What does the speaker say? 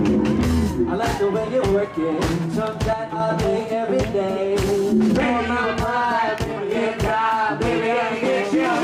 working. Chunk that all day, every day. Baby, I'm alive, baby, I'm alive, baby, I get you.